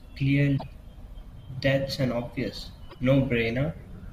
clearly, that's an obvious no-brainer